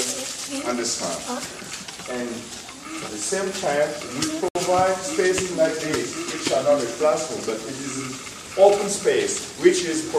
and the sun. And at the same time, we provide spaces like this, which are not a classroom, but it is an open space, which is